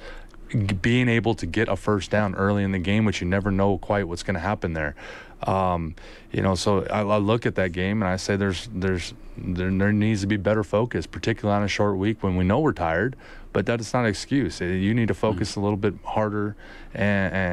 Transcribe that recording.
being able to get a first down early in the game, which you never know quite what's going to happen there. Um, you know, so I, I, look at that game and I say there's there's there, there, needs to be better focus, particularly on a short week when we know we're tired. But that is not an excuse. Uh, you need to mm-hmm. focus mm-hmm. a little bit harder and,